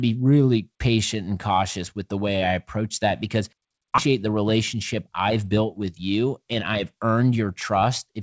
be really patient and cautious with the way I approach that because I appreciate the relationship I've built with you, and I've earned your trust if